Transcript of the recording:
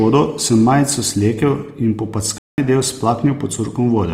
škodo, sem majico slekel in popackani del splaknil pod curkom vode.